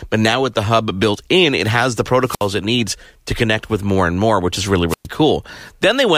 but now with the hub, but built in, it has the protocols it needs to connect with more and more, which is really, cool. Then they went